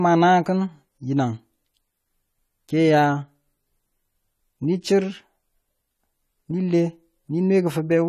ma nanang kin, yinang ke niya ni chir, le ni nwe kifibe